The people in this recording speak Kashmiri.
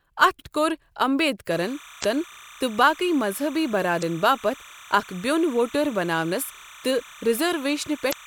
اتھ پیٹھ كو٘ر امبیدكرن اچھوتن تہٕ باقی مذہبی برادرِین باپت اكھ بِیو٘ن ووٹر بناونس تہٕ رِزرویشِنہِ پیٹھ